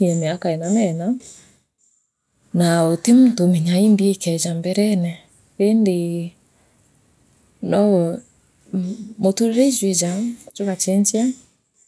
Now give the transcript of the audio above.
miakenaa nenaa naa uti muntu umenyaa imbi ikeeja mbenene indii noo muturire ijwijaajugachinchia